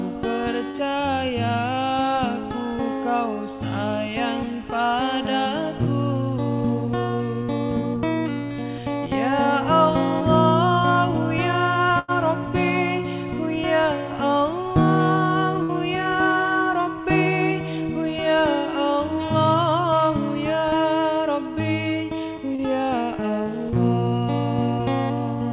percaya aku kau sayang